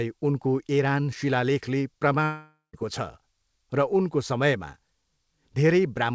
उनको एरान शिलालेखले प्रमाणित गरेको छ र उनको समयमा धेरै